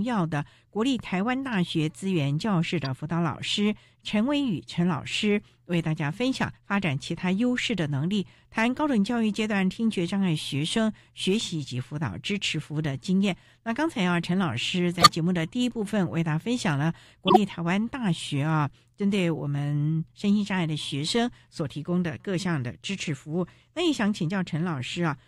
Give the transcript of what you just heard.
耀的。国立台湾大学资源教室的辅导老师陈伟宇陈老师为大家分享发展其他优势的能力，谈高等教育阶段听觉障碍学生学习及辅导支持服务的经验。那刚才啊，陈老师在节目的第一部分为大家分享了国立台湾大学啊，针对我们身心障碍的学生所提供的各项的支持服务。那也想请教陈老师啊，